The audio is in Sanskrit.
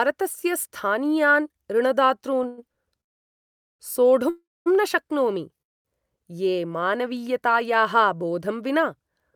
भारतस्य स्थानीयान् ऋणदातॄन् सोढुं न शक्नोमि, ये मानवीयतायाः बोधं विना